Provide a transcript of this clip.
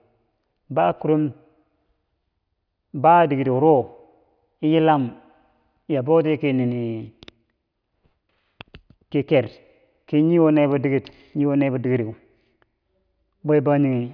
ba kuronghi ba diketi wuro yilam chia bouti ki nini ki ker ki nii wo neebo diker nii wo nee bo dikereu bwe banjinghe